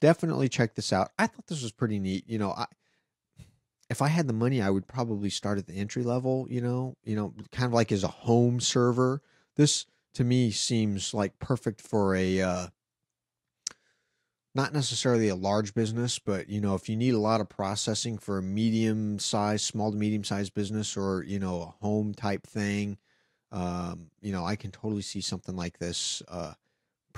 definitely check this out. I thought this was pretty neat. You know, I if I had the money, I would probably start at the entry level. You know, you know, kind of like as a home server. This to me seems like perfect for a uh, not necessarily a large business, but you know, if you need a lot of processing for a medium sized, small to medium sized business or, you know, a home type thing, um, you know, I can totally see something like this. Uh,